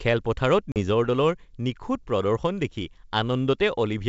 খেলপথাৰত নিজৰ দলৰ নিখুঁত প্ৰদৰ্শন দেখি আনন্দতে অলিভিয়াৰ